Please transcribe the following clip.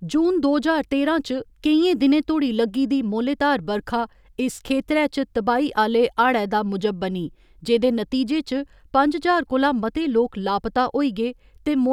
जून दो ज्हार तेरां च, केइयें दिनें धोड़ी लग्गी दी मोह्‌लेधार बरखा इस खेतरै च तबाही आह्‌ले हाड़ै दा मूजब बनी, जेह्‌दे नतीजे च पंज ज्हार कोला मते लोक लापता होई गे ते